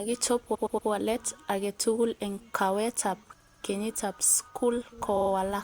makichob walet aketugul en kaweetab kenyitab skuli kowalak